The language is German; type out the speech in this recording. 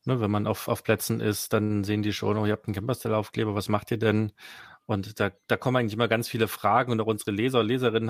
ne, wenn man auf, auf Plätzen ist, dann sehen die schon, oh, ihr habt einen Camperstyle-Aufkleber, was macht ihr denn? Und da, da kommen eigentlich immer ganz viele Fragen und auch unsere Leser, Leserinnen